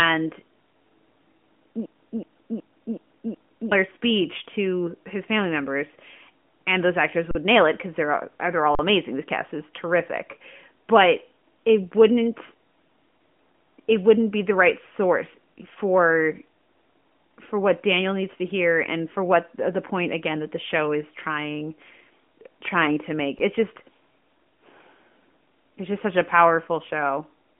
And similar speech to his family members, and those actors would nail it because they're they're all amazing. This cast is terrific, but it wouldn't it wouldn't be the right source for for what Daniel needs to hear and for what the point again that the show is trying trying to make. It's just it's just such a powerful show.